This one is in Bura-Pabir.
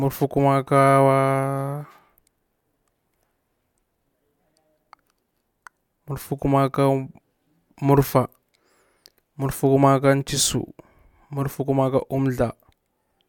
Murfukuma ka, murfukuma ka mrufa, murfu kuma ka chisu, murfukuma ka unthla,